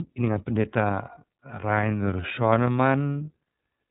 ini dengan pendeta Rainer Schoenemann.